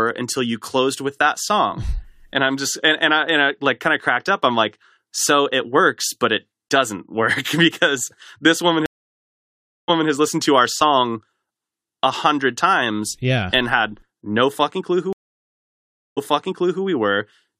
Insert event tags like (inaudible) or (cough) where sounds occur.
until you closed with that song. (laughs) And I'm just and, and I and I like kind of cracked up. I'm like, so it works, but it doesn't (laughs) work (laughs) because this woman has listened to our song a hundred times yeah. and had no fucking clue who we were,